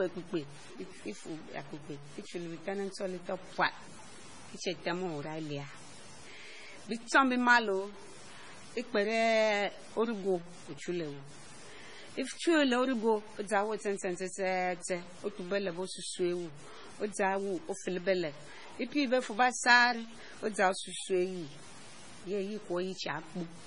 ifue A'kpé ichule béé tén Eéhtchong lehhtórr puat echeh temmu uráng euàah; bitchong bimáló Ekperr réé órůggó ochůlewu, echu le óruggó edzang Eẇhó Etchen-tehen tsetsetse oůbelep o'h sue-suehh ewho odzang E'whó ofelebelep; epieh befurr bēsarr odzāng oh sue sueh yea; yehh yea ikwurryi chi Akpo,